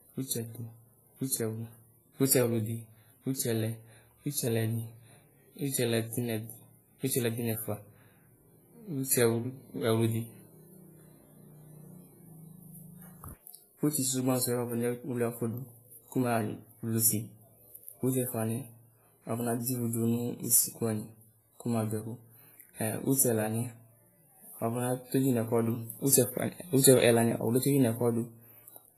utsɛtu, utsɛwlu, utsewladi, utsɛlɛ, utsɛlɛdi, utsɛlɛtinɛti, utsɛlɛtinɛfʋa utsɛwluɛwludi. Utsisigbaŋsuɛ wuafone wle ɛfu du kumadvlusi. Utsaɛfaniɛ wuafɔna divudu nu usikuwani kuma duɛku. Utselaniɛ wuafona todʒi nɛkuodu. Utsɛfuani utsiɛlaniɛ wuonetodʒi nɛkuodu